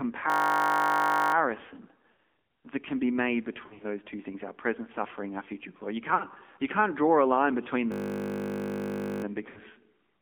comparison that can be made between those two things our present suffering, our future glory. You can't, you can't draw a line between them because